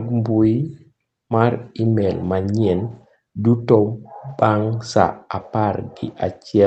mbui mar email manyien duto bang' saa apar gi achiel